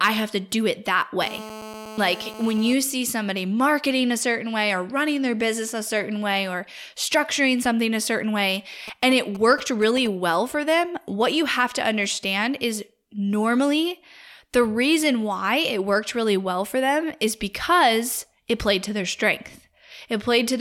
i have to do it that way like when you see somebody marketing a certain way or running their business a certain way or structuring something a certain way and it worked really well for them what you have to understand is normally the reason why it worked really well for them is because it played to their strength. It played to